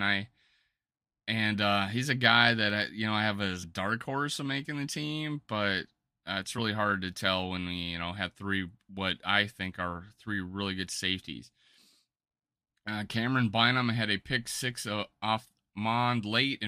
I and uh, he's a guy that I, uh, you know I have as dark horse of making the team, but uh, it's really hard to tell when we you know have three what I think are three really good safeties. Uh, Camryn Bynum had a pick six uh, off Mond late